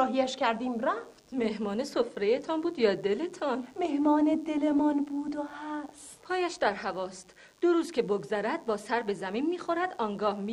راهیش کردیم رفت مهمان تان بود یا دلتان مهمان دلمان بود و هست پایش در هواست دو روز که بگذرد با سر به زمین میخورد آنگاه